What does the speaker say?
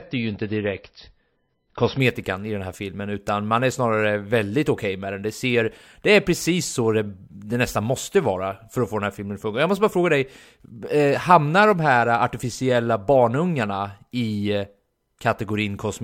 ju inte direkt kosmetikan i den här filmen, utan man är snarare väldigt okej okay med den. Det, ser, det är precis så det, det nästan måste vara för att få den här filmen att funka. Jag måste bara fråga dig, eh, hamnar de här artificiella barnungarna i eh, kategorin